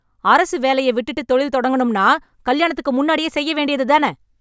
அரசு வேலைய விட்டுட்டு தொழில் தொடங்கணும்னா கல்யாணத்துக்கு முன்னாடியே செய்ய வேண்டியது தான?